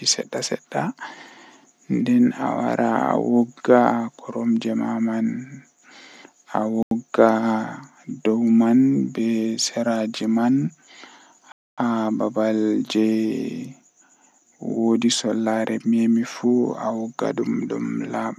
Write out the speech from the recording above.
ngal konngol woodani kaɓe goongɗi, ɗum njikataaɗo haɓugol ngoodi e laawol